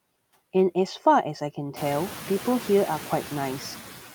and as far as I can tell people here are quite nice